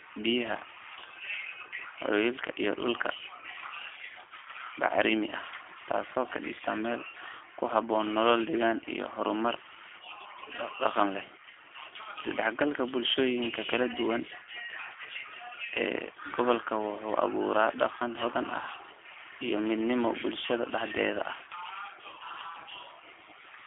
biyaha harooyinka, iyo dhulka bacrimi ah taasoo ka dhigta meel ku habboon nolol degan iyo horumar dhaqaale. Is dhexgalka bulshooyinka kala duwan ee dega gobolka wuxuu abuuraa dhaqan hodan ah iyo midnimo bulshada dhexdeeda ah.